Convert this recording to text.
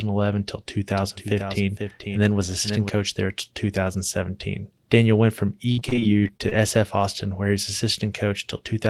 till 2015 and then was assistant coach there till 2017. Daniel went from EKU to SF Austin, where he was assistant coach till